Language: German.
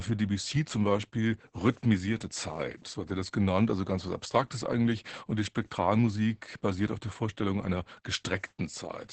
für Debussy zum Beispiel rhythmisierte Zeit. So hat er das genannt, also ganz was Abstraktes eigentlich. Und die Spektralmusik basiert auf der Vorstellung einer gestreckten Zeit.